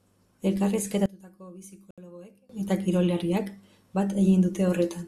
Elkarrizketatutako bi psikologoek eta kirolariak bat egiten dute horretan.